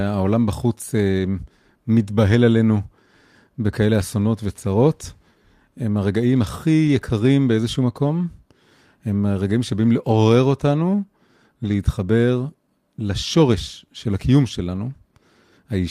שהעולם בחוץ אה, מתבהל עלינו בכאלה אסונות וצרות, הם הרגעים הכי יקרים באיזשהו מקום. הם הרגעים שבאים לעורר אותנו להתחבר לשורש של הקיום שלנו,